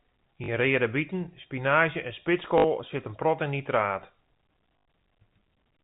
Yn reade biten, spinaazje en spitskoal sit in protte nitraat.